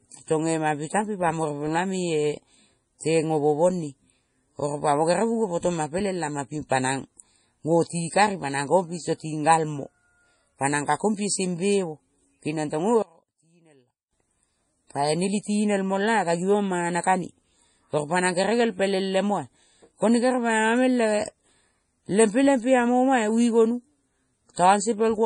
tonge mampe tang pi pamo me-e teng omo mone. Oro pamo gere bugo potoma peleng lamapi panang ngoti kari panang kong pinso ting galmo. Panang ka kompie sembe mo. Keniong to oro tinel la. Pai neli tinel mola-a ka givong mana kane oro pa nang gere ngempelel lemoa. Kone gere paima meng le lempe lempe amoma-a. Vi gonu, tong se pel kuong